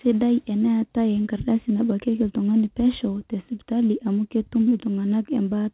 sidai eneetae enkardasi nabakieki iltung'anak pesho teseipitali amu ketum iltung'anak embaata